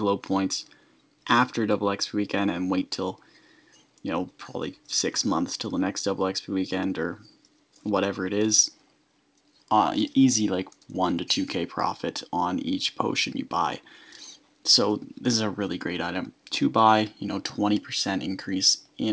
low points after double XP weekend and wait till you know probably six months till the next double XP weekend or whatever it is uh, easy like 1 to 2k profit on each potion you buy. So this is a really great item to buy, you know, 20% increase in